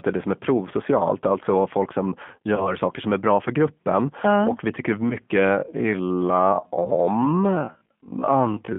till det som är provsocialt, alltså folk som gör saker som är bra för gruppen. Mm. Och vi tycker mycket illa om